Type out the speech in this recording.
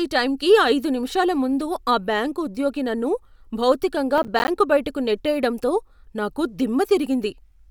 టైంకి ఐదు నిమిషాల ముందు ఆ బ్యాంకు ఉద్యోగి నన్ను భౌతికంగా బ్యాంకు బయటకు నెట్టేయడంతో నాకు దిమ్మతిరిగింది.